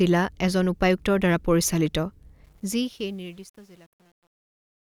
জিলা এজন উপায়ুক্তৰ দ্বাৰা পৰিচালিত যি সেই নিৰ্দিষ্ট জিলাখনত প্ৰশাসনৰ